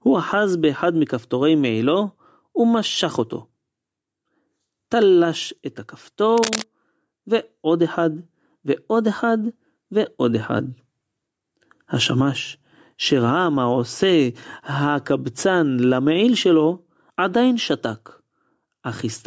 הוא אחז באחד מכפתורי מעילו ומשך אותו. תלש את הכפתור, ועוד אחד, ועוד אחד, ועוד אחד. השמש, שראה מה עושה הקבצן למעיל שלו, עדיין שתק, אך